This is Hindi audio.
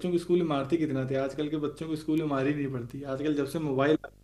को स्कूल में मारते कितना थे आजकल के बच्चों को स्कूल में मार ही नहीं पड़ती आजकल जब से मोबाइल आ गया